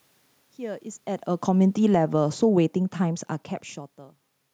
here it's at a community level so waiting times are kept shorter